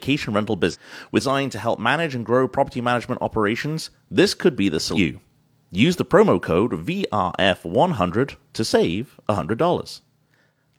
vacation rental With designed to help manage and grow property management operations, this could be the solution you. Use the promo code VRF100 to save $100.